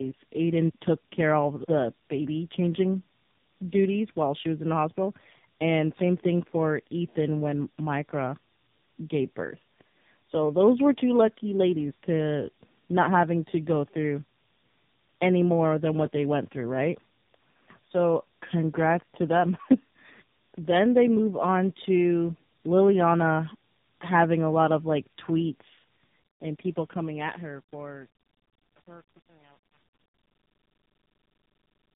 Aiden took care of the baby changing duties while she was in the hospital. And same thing for Ethan when Mikra gave birth. So those were two lucky ladies to not having to go through any more than what they went through, right? So congrats to them. then they move on to Liliana having a lot of like tweets and people coming at her for her kicking out her pregnant daughter out of the